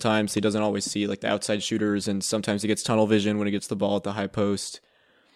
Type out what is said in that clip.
sometimes. He doesn't always see like the outside shooters, and sometimes he gets tunnel vision when he gets the ball at the high post.